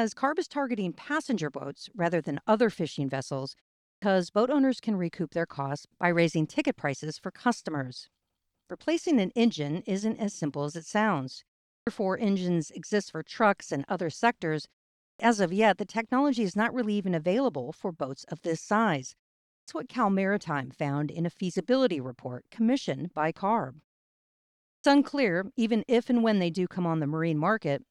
CARB is targeting passenger boats rather than other fishing vessels because boat owners can recoup their costs by raising ticket prices for customers. Replacing an engine isn't as simple as it sounds. Tier 4 engines exist for trucks and other sectors, as of yet, the technology is not really even available for boats of this size. That's what Cal Maritime found in a feasibility report commissioned by CARB. unclear, even if and when they do come on the marine market,